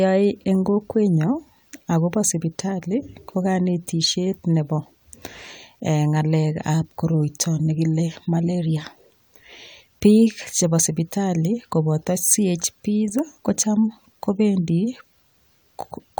eng kokwenyo akobo sipitali ko kanetishet nebo ngalek ab koroito nebo malaria piik chebo sipitali koboto CHP ko Cham kobendi